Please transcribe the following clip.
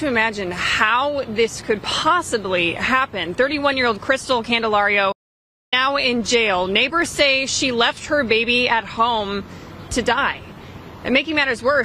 to imagine how this could possibly happen. 31 year old Kristel Candelario now in jail. Neighbors say she left her baby at home to die. And making matters worse,